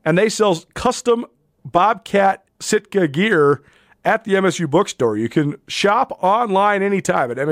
and they sell custom Bobcat Sitka gear at the MSU Bookstore. You can shop online anytime at